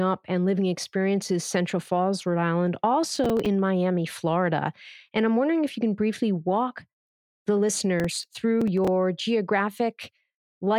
up and living experiences, Central Falls, Rhode Island, also in Miami, Florida. And I'm wondering if you can briefly walk the listeners through your geographic